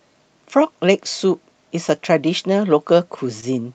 Frog Leg Soup IS A Traditional Local Cuisine